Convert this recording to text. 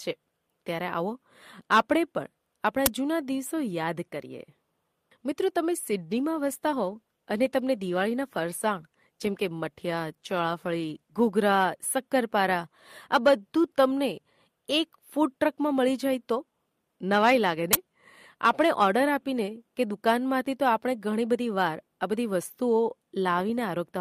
છે ત્યારે આવો આપણે પણ આપણા જૂના દિવસો યાદ કરીએ મિત્રો તમે સિડનીમાં વસતા હો અને તમને દિવાળીના ફરસાણ જેમ કે મઠિયા ચોળાફળી ઘૂઘરા શક્કરપારા આ બધું તમને એક ફૂડ ટ્રકમાં મળી જાય તો નવાઈ લાગે ને આપણે ઓર્ડર આપીને કે દુકાનમાંથી તો આપણે ઘણી બધી વાર આ બધી વસ્તુઓ લાવીને આરોગતા